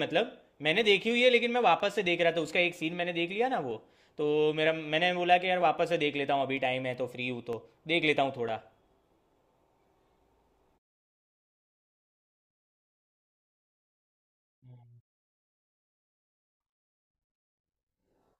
मतलब मैंने देखी हुई है लेकिन मैं वापस से देख रहा था उसका एक सीन मैंने देख लिया ना वो तो मेरा मैंने बोला कि यार वापस से देख लेता हूँ अभी टाइम है तो फ्री हूँ तो देख लेता हूँ थोड़ा